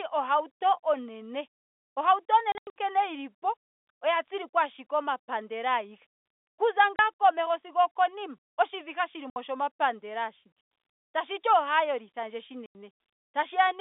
ohauto onene. ohauto onene nkene yilipo oya tsilikwa ashike omapandela ayihe. Okuza ngaa komeho sigo okonima oshivitha shilimo oshomapandela ashike. Tashiti ohaya yolithandje shinene. Tashiya